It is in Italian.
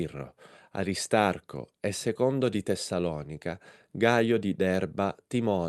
Pirro, Aristarco e secondo di Tessalonica, Gaio di Derba, Timoteo,